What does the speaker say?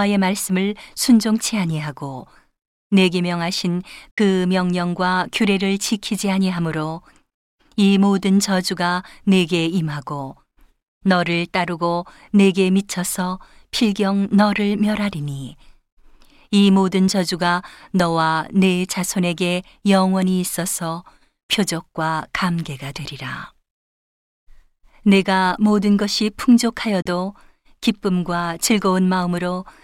말씀을 순종치 아니하고 내게 명하신 그 명령과 규례를 지키지 아니하므로 이 모든 저주가 내게 임하고 너를 따르고 내게 미쳐서 필경 너를 멸하리니 이 모든 저주가 너와 내 자손에게 영원히 있어서 표적과 감개가 되리라. 내가 모든 것이 풍족하여도 기쁨과 즐거운 마음으로